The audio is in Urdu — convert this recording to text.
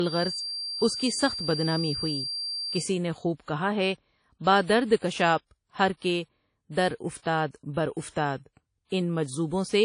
الغرض اس کی سخت بد نامی ہوئی کسی نے خوب کہا ہے با درد کشاپ ہر کہ در افتاد برافتاد اِن مجذوبوں سے